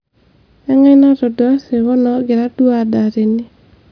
engae natodua isirkon ogira duo aadaa tene